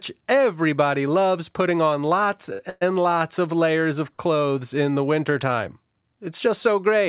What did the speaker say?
everybody loves putting on lots and lots of layers of clothes in the wintertime. It's just so great,